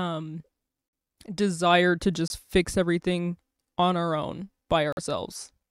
um desire to just fix everything on our own by ourselves.